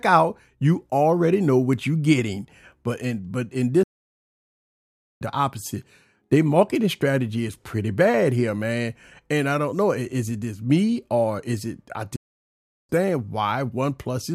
out you already know what you're getting. But in but in this the opposite. Their marketing strategy is pretty bad here, man. And I don't know, is it just me or is it I just understand why OnePlus is